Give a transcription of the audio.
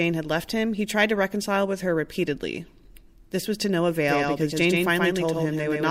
Jane had left him, he tried to reconcile with her repeatedly. This was to no avail because Jane finally told him they would not